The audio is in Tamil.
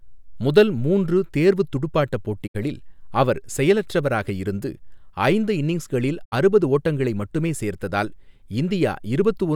முதல் மூன்று தேர்வுத் துடுப்பாட்டப் போட்டிகளில் அவர் செயலற்றவராக இருந்து, ஐந்து இன்னிங்ஸ்களில் அறுபது ஓட்டங்களை மட்டுமே சேர்த்ததால் இந்தியா இருபத்து